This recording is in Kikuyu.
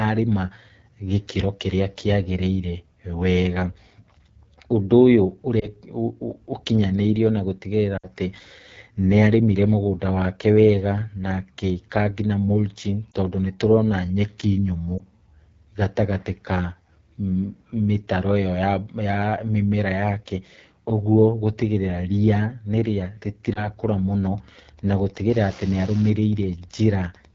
arĩma gĩkĩro kĩrĩa kĩagĩrĩire wega, ũndũ ũyũ ũkinyanĩirio na gũtigĩrĩra atĩ , nĩ arĩmĩire mũgũnda wake wega, na ageka nginya mulching ,tondũ nĩ tũrona nyeki nyũmũ, gatagatĩ ka mĩtaro ĩyo ya mĩmera yake, ũgwo gũtigĩrĩra ria rĩtirakũra mũno, na gũtigĩrĩra atĩ nĩ arũmĩrĩire njĩra